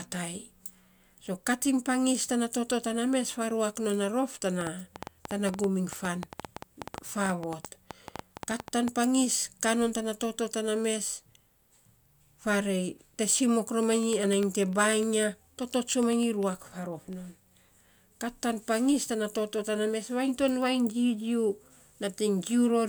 atai, so kat iny pangis tanan toto tana mes nating faruak non a rof, tana tana gum iny fan faavot. Kat tan pangis tana toto tana mes faarei, simok romainyi, ana nyi te bainy iny ya, toto tsumanyi ruak faarof non. Kat tan pangis tana toto tana mes, vainy ton vainy jijiu, nating jiu ror